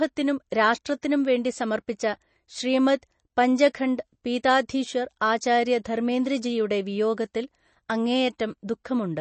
സമൂഹത്തിനും രാഷ്ട്രത്തിനും വേണ്ടി സമർപ്പിച്ച ശ്രീമദ് പഞ്ചഖണ്ഡ് പീതാധീശ്വർ ആചാര്യ ധർമ്മേന്ദ്ര ജിയുടെ വിയോഗത്തിൽ അങ്ങേയറ്റം ദുഃഖമുണ്ട്.